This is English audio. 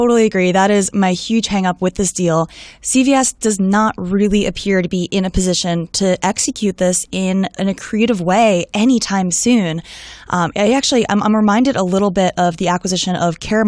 totally agree that is my huge hangup with this deal cvs does not really appear to be in a position to execute this in an accretive way anytime soon um, I actually, I'm, I'm, reminded a little bit of the acquisition of Caremark